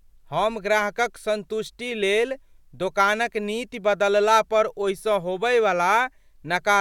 हम ग्राहकक संतुष्टिलेल दोकानक नीति बदलला पर ओहिसँ होबयवला